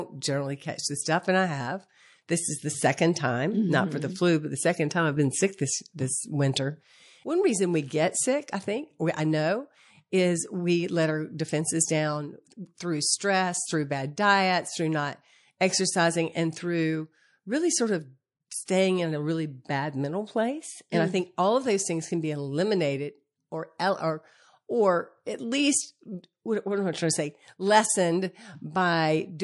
don't generally catch the stuff, and I have. This is the second time, mm-hmm. not for the mm-hmm. flu, but the second time I've been sick this this winter. One reason we get sick, I think, I know, is we let our defenses down through stress, through bad diets, through not exercising, and through really sort of staying in a really bad mental place. And mm. I think all of those things can be eliminated or or or at least what, what am I trying to say? Lessened by